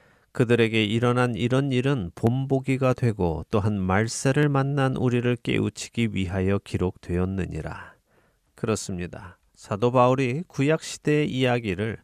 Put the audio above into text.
그들에게 일어난 이런 일은 본보기가 되고 또한 말세를 만난 우리를 깨우치기 위하여 기록되었느니라. 그렇습니다. 사도 바울이 구약 시대의 이야기를